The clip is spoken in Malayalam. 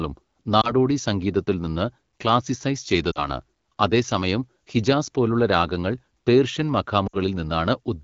നാടോടി സംഗീതത്തിൽ നിന്ന് ക്ലാസിസൈസ് ചെയ്തതാണ്, അതേസമയം ഹിജാസ് പോലുള്ള രാഗങ്ങൾ പേർഷ്യൻ മഖാമുകളിൽ നിന്നാണ്